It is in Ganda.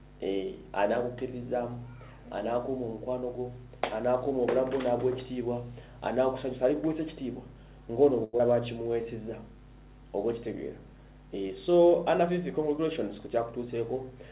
eh, anaakukkiririzaamu anaakuuma omukwano gwo anaakuuma obulamu bwo naabwekitiibwa anaakusanyusa alikuweesa ekitiibwa ngaono obaolaba akimuweeseza oba okitegeera eh, so anafifi congregations kukyakutuuseeko